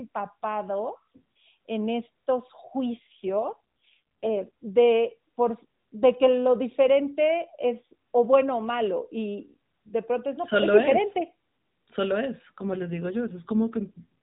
empapados en estos juicios eh, de, por, de que lo diferente es o bueno o malo y, de pronto es, no, Solo es Solo es, como les digo yo, eso es como que